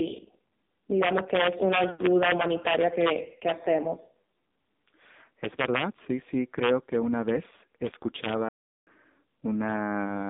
y digamos que es una ayuda humanitaria que, hacemos. Es verdad, sí, sí, creo que una vez escuchaba una